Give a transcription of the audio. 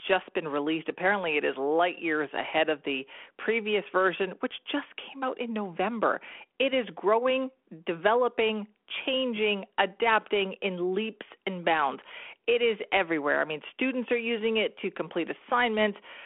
just been released. Apparently, it is light years ahead of the previous version, which just came out in November. It is growing, developing, changing, adapting in leaps and bounds. It is everywhere. I mean, students are using it to complete assignments,